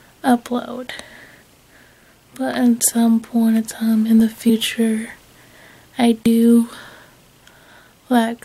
upload. But at some point in time in the future, I do like